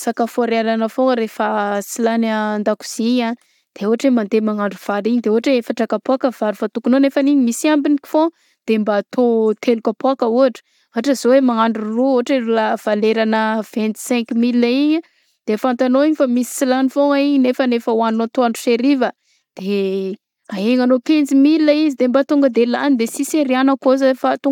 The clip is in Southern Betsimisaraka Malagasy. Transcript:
sakafo ariariagna foagna rehefa sy lany an-dakozia an de ôhatra hoe mandeha magnandro vary igny de ôhatra hoe efatra kapôka vary fataokonao nefa igny misy ambiny foagna de mba atao telo kapoaka ôhatra, ohatra zao hoe magnandro ro ohatra raha valera na vingt cinq mille igny a de fantanao igny fa misy sy lagny foagna igny nefa efa hohaninao atoandro sy ariva de ahegnanao quinze mille de mba tonga de lagny de sisy ariagna kô zay fa tonga